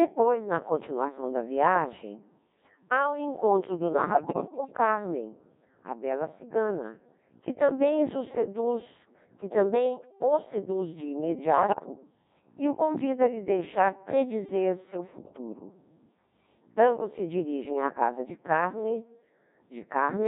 Depois, na continuação da viagem, há o encontro do narrador com Carmen, a bela cigana, que também o seduz, que também o seduz de imediato e o convida a lhe deixar predizer seu futuro. Ambos se dirigem à casa de Carmen de Carmen,